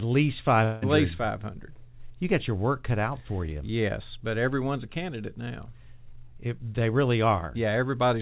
least 500. At least 500. You got your work cut out for you. Yes, but everyone's a candidate now. It, they really are. Yeah, everybody's